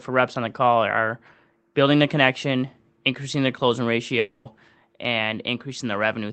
for reps on the call are building the connection, increasing the closing ratio, and increasing the revenue.